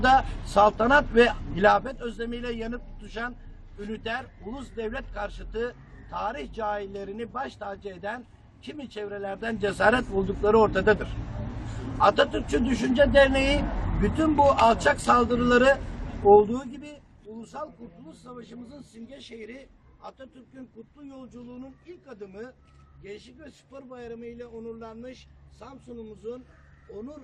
saltanat ve hilafet özlemiyle yanıp tutuşan üniter ulus devlet karşıtı tarih cahillerini baş tacı eden kimi çevrelerden cesaret buldukları ortadadır. Atatürkçü Düşünce Derneği bütün bu alçak saldırıları olduğu gibi Ulusal Kurtuluş Savaşımızın simge şehri Atatürk'ün kutlu yolculuğunun ilk adımı Gençlik ve Spor Bayramı ile onurlanmış Samsun'umuzun onur